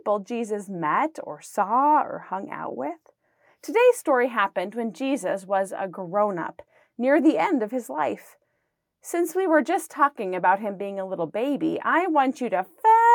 Jesus met or saw or hung out with. Today's story happened when Jesus was a grown up, near the end of his life. Since we were just talking about him being a little baby, I want you to